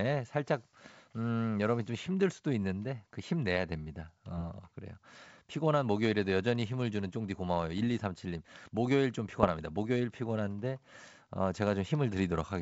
살짝 음, 여러분이 좀 힘들 수도 있는데 그 힘내야 됩니다. 어, 그래요. 피곤한 목요일에도 여전히 힘을 주는 쫑디 고마워요. 1237님. 목요일 좀 피곤합니다. 목요일 피곤한데 어, 제가 좀 힘을 드리도록